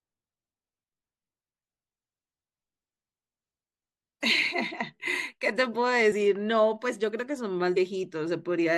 ¿Qué te puedo decir? No, pues yo creo que son más viejitos, se podría